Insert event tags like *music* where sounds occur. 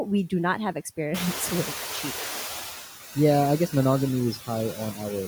we do not have *laughs* experience with cheating. Yeah, I guess monogamy is high on our